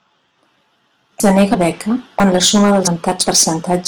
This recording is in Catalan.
denega beca quan la suma dels esmentats percentatges